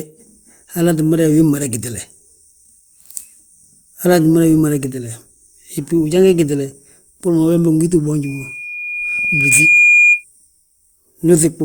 halaa tti mada yaa, wii mmada gitile, ebuw wi janga gitile. Boli mo wembe win giti boonji mo blúŧi, ndu uŧiɓi